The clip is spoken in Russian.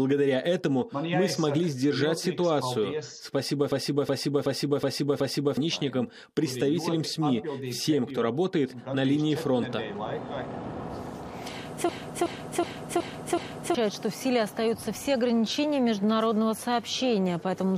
Благодаря этому мы смогли сдержать ситуацию. Спасибо пограничникам, представителям СМИ, всем, кто работает на линии фронта. означает, что в силе остаются все ограничения международного сообщения, поэтому